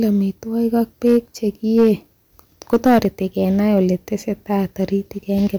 amitwogik ak beek che kiyee kotoreti kenai ele testo tai taritik en